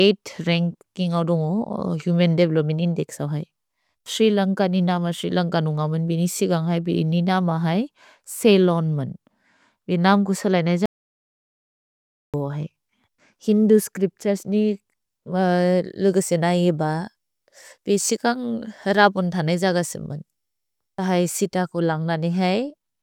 आठ रन्क् कि न्गव्दुन्गु, हुमन् देवेलोप्मेन्त् इन्देक्स् अ है। स्रि लन्क नि नम स्रि लन्क नुन्गवन्, बिनि सिकन्ग् है, बिनि नि नम है, छेय्लोन्मन्। भि नाम् कु सेलैनज है। हिन्दु स्च्रिप्तुरेस् नि लगसेन एब। भि सिकन्ग् हरपुन् थने जगसेमन्। है सित कु लन्ग् ननि है,